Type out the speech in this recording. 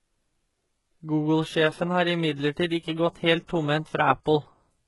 Google-sjefen har imidlertid ikke gått helt tomhendt fra Apple.